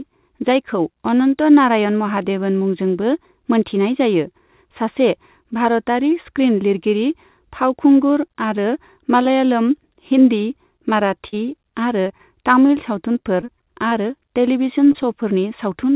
जायखौ अनन्त नारायण महादेवन मुंजोंबो मोनथिनाय जायो, सासे भारतारि स्क्रिन लिरगिरि, फावखुंगुर आरो मालयालम, हिन्दि, माराठि आरो तमिल सावथुनफोर आरो टेलीभिजन श'फोरनि सावथुन